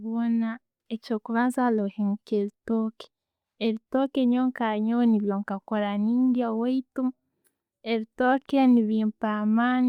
ekyo'kubanza haroho nke bitooke. Ebitooke nka nyowe nakakura nendya owaitu, ebitooke nebimpa amaani,